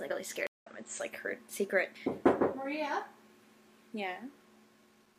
like really scared them. It's like her secret. Maria. Yeah.